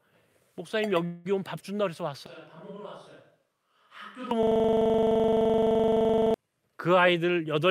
목사님 여기 오면 밥 준다 그래서 왔어요. 밥 먹으러 왔어요. 학교도 못 그 아이들 여덟